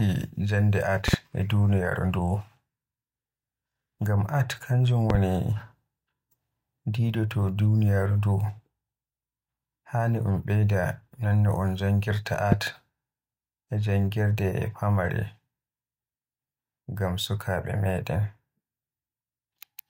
jannde art e duniyaaru ndu, ngam art kanjum woni didoto duniyaaru ndu. Haani un beyda non no un jannginta art e janngirde famare ngam sukabe meden.